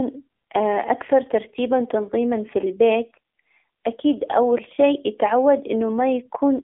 اكثر ترتيبا تنظيما في البيت. اكيد اول شئ يتعود انه ما يكون